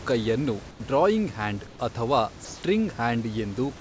ಕೈಯನ್ನು drawing hand ಅಥವಾ string hand ಎಂದು